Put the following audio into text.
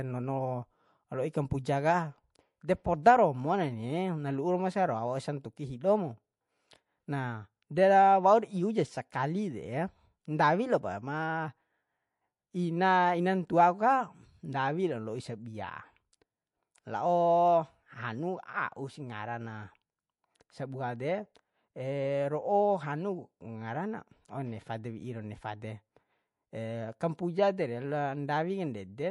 nono lo'i kampuja ka de poda romo na ni na lu'u romo saroa waursa roa waursi ntuki hido mu na de waur iu ja sakali de ndawi lopa ma ina inan ntua ka ndawi lo lo'i sabia la'o hanu ka ausih ngara na sabua de ro'o hanu ku ngara na waur nefa de wi'ir wau nefa de kampuja de re loa ndawi kandede